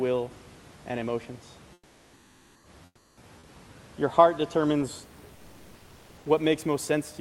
will, and emotions. Your heart determines what makes most sense to